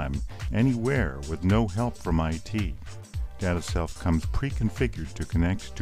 anywhere with no help from IT. DataSelf comes pre-configured to connect to